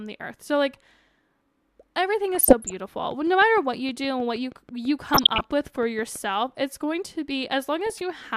the earth so like everything is so beautiful no matter what you do and what you you come up with for yourself it's going to be as long as you